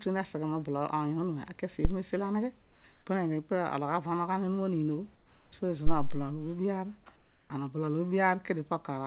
tueni aseghe mo ooy onuma aseeri to esilo aneghe po ologh avo onogho ani oniin obho, so obolol cob oar and obolol obb aer kedio po okarabh